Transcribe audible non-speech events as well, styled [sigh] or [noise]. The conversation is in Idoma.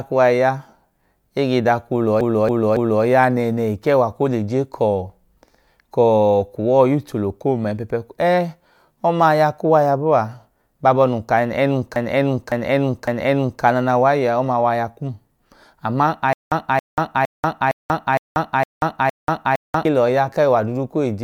l’akuwa ya ege ako lọọya nẹnẹhi kẹẹwa koleje kọọ kọọ kuwa yoi y’uchiulo loo ma ẹpẹpẹ ẹẹ ọma aya kuwa yabooa [unintelligible] ẹnum ka anana waayẹ ọma waya kum. Aman kee lọọ ya k’ẹwa dudu kee leje,